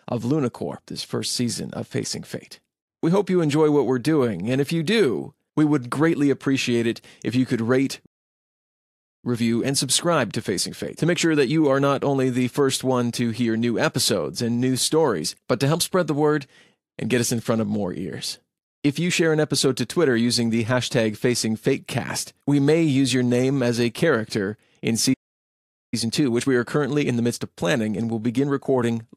of Lunacorp, this first season of Facing Fate. We hope you enjoy what we're doing, and if you do, we would greatly appreciate it if you could rate, review, and subscribe to Facing Fate to make sure that you are not only the first one to hear new episodes and new stories, but to help spread the word and get us in front of more ears. If you share an episode to Twitter using the hashtag FacingFateCast, we may use your name as a character in season two, which we are currently in the midst of planning and will begin recording